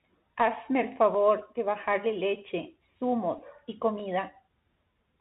hazme el favor de bajarle leche, zumos y comida